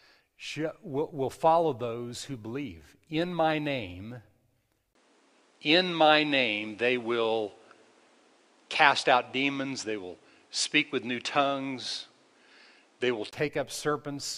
will, will follow those who believe. In my name, in my name, they will cast out demons, they will speak with new tongues, they will take up serpents,